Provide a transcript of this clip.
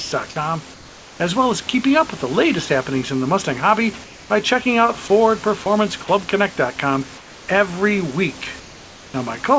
as well as keeping up with the latest happenings in the Mustang hobby by checking out FordPerformanceClubConnect.com every week. Now, my